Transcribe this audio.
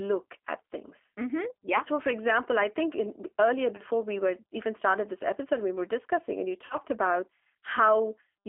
look at things. Mm-hmm. Yeah. So, for example, I think in earlier before we were even started this episode, we were discussing, and you talked about how